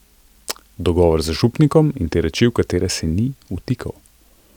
Dogovor z župnikom in te reči, v katere se ni vtikal.